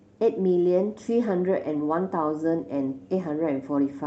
eight million three hundred and One Thousand and eight hundred and forty five